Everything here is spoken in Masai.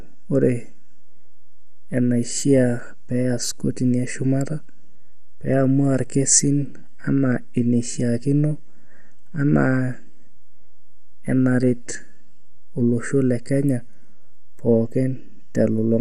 ore enaishia peyas kotini eshumata peyamua irkesin enaa eneishiakino anaa enaret olosho le kenya pookin telulung'ata